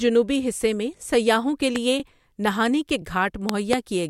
جنوبی حصے میں سیاحوں کے لیے نہانے کے گھاٹ مہیا کیے